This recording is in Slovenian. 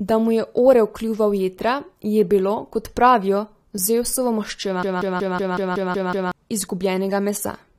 Da mu je orel kljuval jetra, je bilo, kot pravijo, Zevsovo maščevanje izgubljenega mesa.